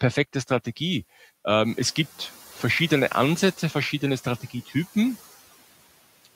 perfekte Strategie. Ähm, es gibt verschiedene Ansätze, verschiedene Strategietypen.